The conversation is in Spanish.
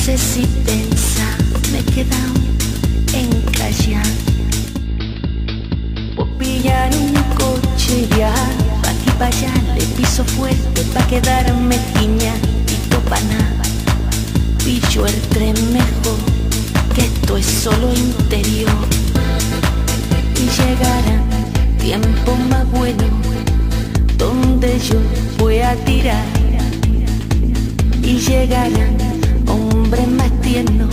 sé si pensa. me he quedado Voy a pillar un coche ya pa' aquí pa' allá le piso fuerte pa' quedarme piña y para nada pillo el tren mejor que esto es solo interior y llegará tiempo más bueno donde yo voy a tirar y llegarán hombre más tierno